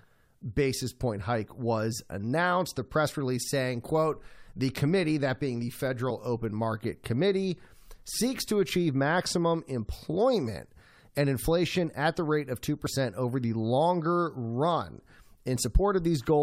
basis point hike was announced. The press release saying, quote, the committee, that being the Federal Open Market Committee, seeks to achieve maximum employment and inflation at the rate of 2% over the longer run. In support of these goals,